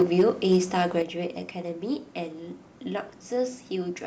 View Astar Graduate Academy and Luxus Hill